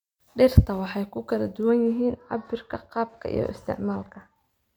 Dhirta waxay ku kala duwan yihiin cabbirka, qaabka, iyo isticmaalka.